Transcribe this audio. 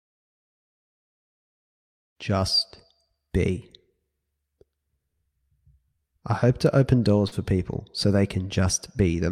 Just be. I hope to open doors for people so they can just be